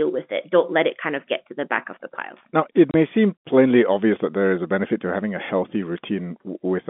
with it. Don't let it kind of get to the back of the pile. Now, it may seem plainly obvious that there is a benefit to having a healthy routine w- with